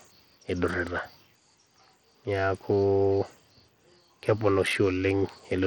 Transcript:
eidurrita neakuu kegol oshi oleng'